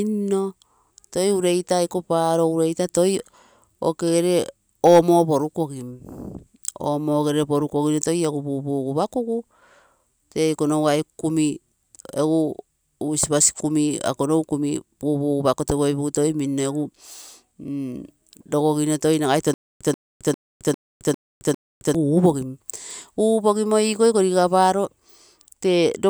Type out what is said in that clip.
minotoi ureita iko paroo weitoi toi okegere omo porukogim toi egu pupugu pakugu tee ikonogu aike kumi usipasi kumi pupugupakotoi poipugu toi mino egu mm rogogino nagai tontonge egu upogim, upogimo ikog e ligoma paroo tee